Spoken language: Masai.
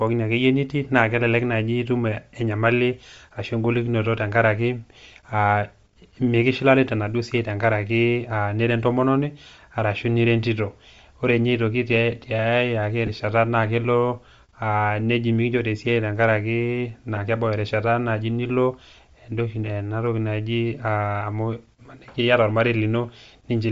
pooki ake iyie nitii naa kelelek naaji itum enyamali ashu engolikinoto tenkaraki mekishilari tenaduo siai tenkaraki ira entomononi arashu nira entito. Ore ninye aitoki ake tiai rishata naa kelo neji mekinchori esiai tenkaraki ebau erishata naji ilo ena toki naji iata olmarei lino,